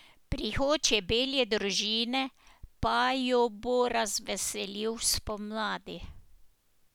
Prihod čebelje družine pa jo bo razveselil spomladi.